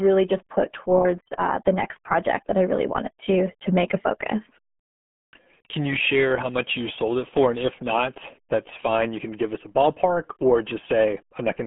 really just put towards uh, the next project that I really wanted to to make a focus. Can you share how much you sold it for? And if not, that's fine. You can give us a ballpark or just say, I'm not going